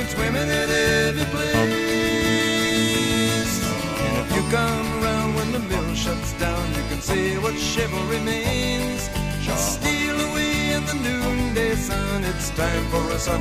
what shiver remains. Steal away in the noonday sun, it's time for a